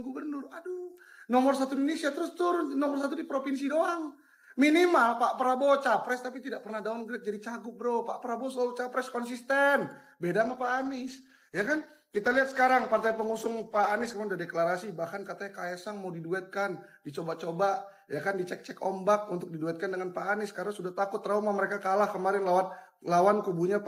gubernur aduh nomor satu Indonesia terus turun nomor satu di provinsi doang minimal Pak Prabowo capres tapi tidak pernah downgrade jadi cagup bro Pak Prabowo selalu capres konsisten beda sama Pak Anies ya kan kita lihat sekarang partai pengusung Pak Anies kemudian udah deklarasi bahkan katanya Kaisang mau diduetkan dicoba-coba ya kan dicek-cek ombak untuk diduetkan dengan Pak Anies karena sudah takut trauma mereka kalah kemarin lawan lawan kubunya